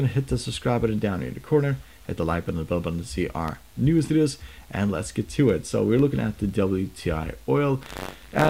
going to hit the subscribe button down in the corner, hit the like button and the bell button to see our newest videos, and let's get to it. So we're looking at the WTI oil,